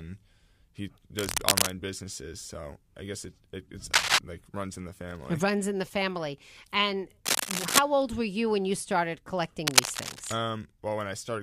and he does online businesses. So I guess it, it it's like runs in the family. It runs in the family. And how old were you when you started collecting these things? Um, well, when I started